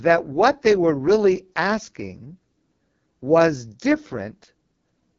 that what they were really asking was different